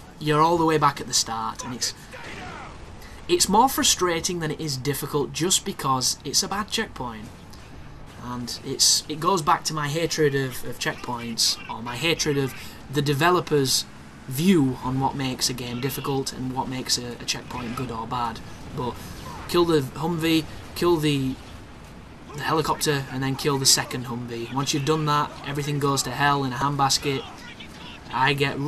you're all the way back at the start, and it's... It's more frustrating than it is difficult just because it's a bad checkpoint and it's it goes back to my hatred of, of checkpoints or my hatred of the developers view on what makes a game difficult and what makes a, a checkpoint good or bad but kill the Humvee kill the the helicopter and then kill the second Humvee once you've done that everything goes to hell in a handbasket I get